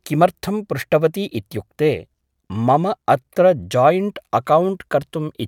किमर्थम् पृष्टवती इत्युक्ते मम अत्र जाइण्ट् अकौण्ट् कर्तुम्